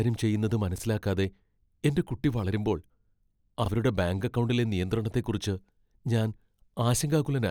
ചെയ്യുന്നത് മനസ്സിലാക്കാതെ എന്റെ കുട്ടി വളരുമ്പോൾ അവരുടെ ബാങ്ക് അക്കൗണ്ടിലെ നിയന്ത്രണത്തെക്കുറിച്ച് ഞാൻ ആശങ്കാകുലനായിരുന്നു.